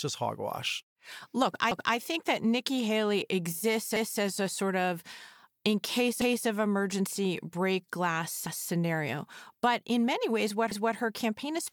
just hogwash. Look, I think that Nikki Haley exists as a sort of in case of emergency break glass scenario. But in many ways, what her campaign,